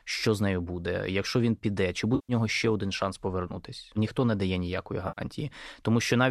Що з нею буде? Якщо він піде, чи буде нього ще один шанс повернутись? Ніхто не дає ніякої гарантії, тому що